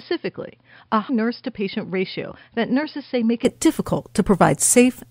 specifically, a nurse to patient ratio that nurses say make it difficult to provide safe